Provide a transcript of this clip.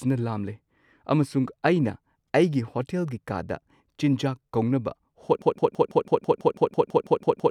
ꯐꯖꯅ ꯂꯥꯝꯂꯦ, ꯑꯃꯁꯨꯡ ꯑꯩꯅ ꯑꯩꯒꯤ ꯍꯣꯇꯦꯜꯒꯤ ꯀꯥꯗ ꯆꯤꯟꯖꯥꯛ ꯀꯧꯅꯕ ꯍꯣꯠꯅꯗꯨꯅ